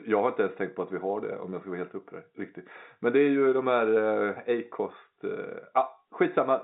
Jag har inte ens tänkt på att vi har det om jag ska vara helt uppe riktigt. Men det är ju de här eh, cost Eh, ah, skitsamma,